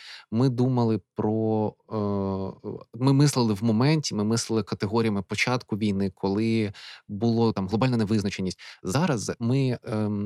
ми думали про е, ми мислили в моменті, ми мислили категоріями початку війни, коли було там глобальна невизначеність. Зараз ми ем,